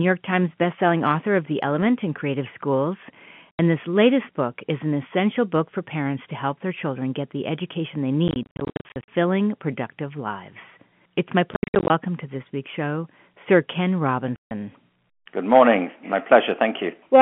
York Times bestselling author of The Element and Creative Schools, and this latest book is an essential book for parents to help their children get the education they need to live fulfilling, productive lives. It's my pleasure to welcome to this week's show Sir Ken Robinson. Good morning. My pleasure. Thank you. Well,